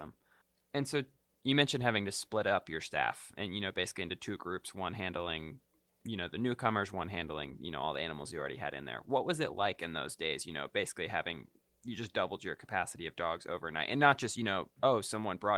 And so you mentioned having to split up your staff and you know basically into two groups, one handling you know the newcomers, one handling you know all the animals you already had in there. What was it like in those days? You know, basically having you just doubled your capacity of dogs overnight, and not just you know oh someone brought